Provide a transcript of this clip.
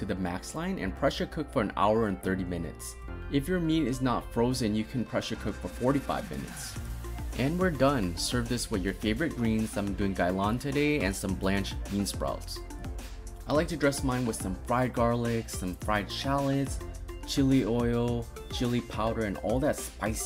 to the max line, and pressure cook for an hour and 30 minutes. If your meat is not frozen, you can pressure cook for 45 minutes. And we're done. Serve this with your favorite greens. I'm doing gailan today and some blanched bean sprouts. I like to dress mine with some fried garlic, some fried shallots, chili oil, chili powder, and all that spicy